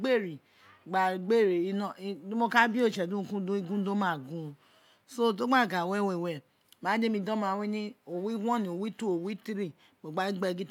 gbe re gba gbe re ino de mi ka be oritse di urun ki urun do ma ghan so to gba gha were re omai demi da oma we ni owi one o wi tua o wi three mo gba gin gbe gin